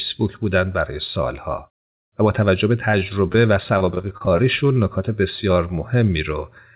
فیسبوک بودند برای سالها و با توجه به تجربه و سوابق کاریشون نکات بسیار مهمی رو